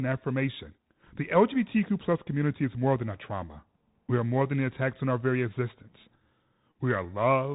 and affirmation. The LGBTQ plus community is more than a trauma. We are more than the attacks on our very existence. We are love,